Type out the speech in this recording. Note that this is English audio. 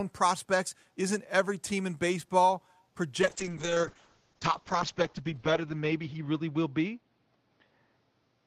prospects? Isn't every team in baseball projecting their top prospect to be better than maybe he really will be?